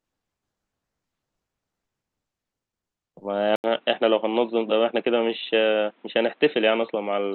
ما يعني احنا لو هننظم ده احنا كده مش مش هنحتفل يعني اصلا مع